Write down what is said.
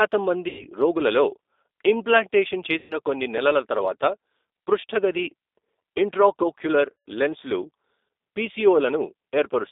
శాతం మంది రోగులలో, ఇంప్లాంటేషన్ చేసిన కొన్ని నెలల తర్వాత పృష్ఠ గది ఇంట్రాకోక్యులర్ లెన్స్లు పిసిఓలను ఏర్పరుస్తాయి.